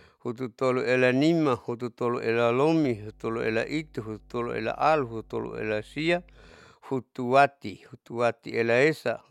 hututoloela nima, hututoloela lomi, hututoloela itu, hututoloela alu, hututoloela sia, hutuati, hutuatiela esa,